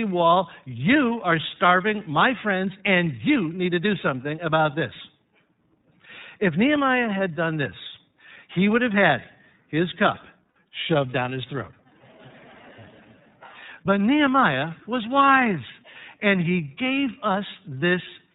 wall. You are starving my friends, and you need to do something about this. If Nehemiah had done this, he would have had his cup shoved down his throat. but Nehemiah was wise, and he gave us this